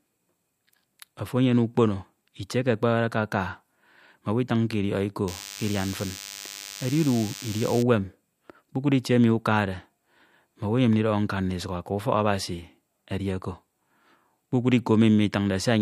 ato enyene ukpono, itie eke akpa akaka mm’owu itiñke idiọk iko idiam fin, edi udu idiọk uwem, kpukpru itie emi ukade, mm’owu enyem ndidọhọ nka ndi sukhọ aka ufọk Abasi edi oko, kpukpru nko emi mmo itiñde siak